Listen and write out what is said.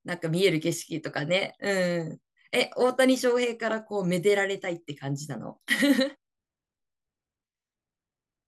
なんか見える景色とかね。うん。え、大谷翔平からこう、めでられたいって感じなの